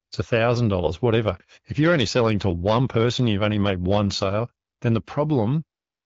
$1,000, whatever. If you're only selling to one person, you've only made one sale, then the problem